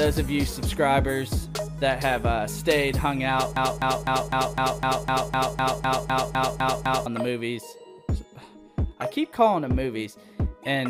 Those of you subscribers that have uh, stayed, hung out, on the movies. I keep calling them movies, and